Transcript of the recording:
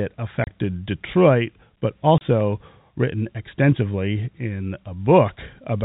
it affected Detroit, but also written extensively in a book